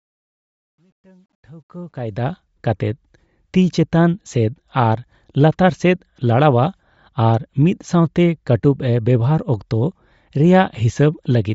ᱫᱚᱦᱚᱭᱨᱮ ᱢᱤᱫᱴᱟᱝ ᱴᱷᱟᱹᱠᱣᱟᱹ ᱠᱟᱭᱫᱟ ᱠᱟᱛᱮᱜ ᱛᱤ ᱪᱮᱛᱟᱱ ᱥᱮᱫ ᱟᱨ ᱞᱟᱛᱟᱨ ᱥᱮᱫᱮ ᱞᱟᱲᱟᱣᱟ ᱟᱨ ᱢᱤᱫ ᱥᱟᱣᱛᱮ ᱠᱟᱹᱴᱩᱵ ᱮ ᱵᱮᱵᱦᱟᱨ ᱚᱠᱛᱚ ᱨᱮᱭᱟᱜ ᱦᱤᱥᱟᱹᱵᱽ